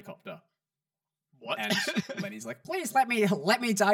helicopter. What? And Lenny's like, please let me let me die